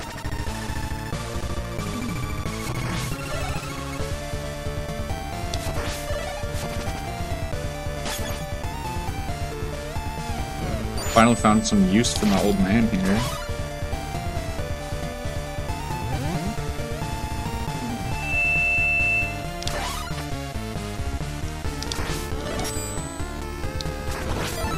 finally found some use for my old man here.